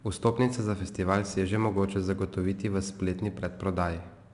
Vstopnice za festival si je že mogoče zagotoviti v spletni predprodaji.